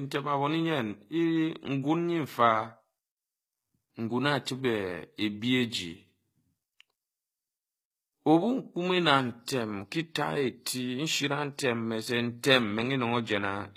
ntem abon-e-nyen nguń ńyi mfa ngún achibe ébi eji ébu nkumi na ntem tik n̄ta ye eti nshira ntem mme se ntem menghe nnon ojena